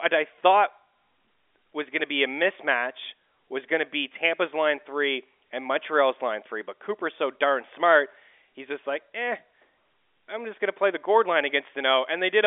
I thought was going to be a mismatch was going to be Tampa's line three and Montreal's line three. But Cooper's so darn smart, he's just like, eh, I'm just going to play the Gourde line against Danault. And they did